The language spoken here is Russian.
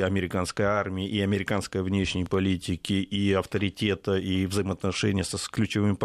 американской армии, и американской внешней политики, и авторитета, и взаимоотношения с ключевыми